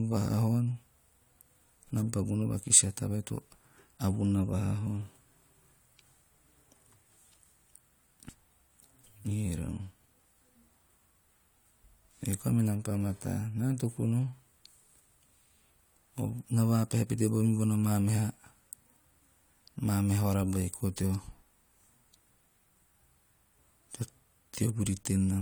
vahahaon nam pa gono vakis a taba to a von na vahahaon. erau ei koa me nam pa mataa. Naa na toku nom, na vapeha pete bau mebona maa meha vahara beiko teo vuri tenam.